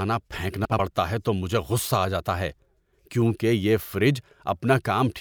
کھانا پھینکنا پڑتا ہے تو مجھے غصہ آ جاتا ہے کیونکہ یہ فریج اپنا کام